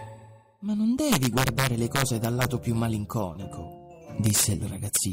Ma non devi guardare le cose dal lato più malinconico, disse il ragazzino.